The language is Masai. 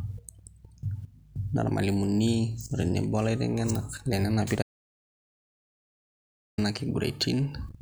naa irmalimuni o tenebo olaiteng'enak le nena piraai nena kiguraitin